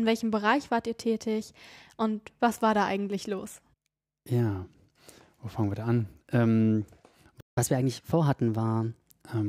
welchem Bereich wart ihr tätig? Und was war da eigentlich los? Ja, wo fangen wir da an? Ähm, was wir eigentlich vorhatten war,